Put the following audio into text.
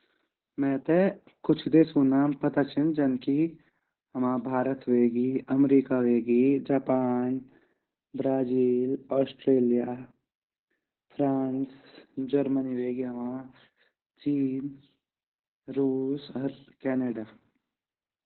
मेते कुछ देशु नाम पता छिन जन की हमा भारत वेगि अमरीका वेगि अर ब्राज़ील, ऑस्ट्रेलिआ ,फ्रांस ,जर्मनी वेगि हमा चीन ,रूस अर कनाडा।